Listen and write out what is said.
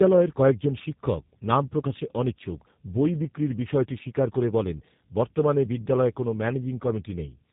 বিদ্যালয়ের কয়েকজন শিক্ষক নাম প্রকাশে অনিচ্ছুক বই বিক্রির বিষয়টি স্বীকার করে বলেন, বর্তমানে বিদ্যালয়ে কোনো ম্যানেজিং কমিটি নেই